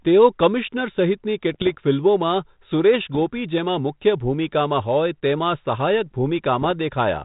તેઓ 'કમિશ્નર' સહિતની કેટલીક ફિલ્મોમાં સુરેશ ગોપી જેમાં મુખ્ય ભૂમિકામાં હોય તેમાં સહાયક ભૂમિકામાં દેખાયા.